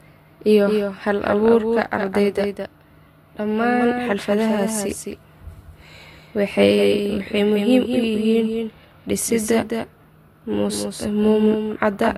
iyo hal abuurka ardayda. Dhammaan xafladahaasi waxay muhiim u yihiin dhisidda